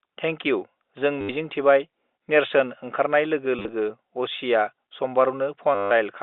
thank you जों मिजिंथिबाय नेर्सोन ओंखारनाय लोगो लोगो अ सि आ सम्बारूनो फन डाइल